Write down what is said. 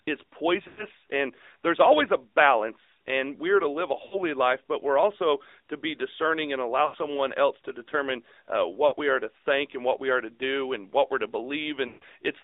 it's poisonous, and there's always a balance. And we're to live a holy life, but we're also to be discerning and allow someone else to determine uh, what we are to think and what we are to do and what we're to believe. And it's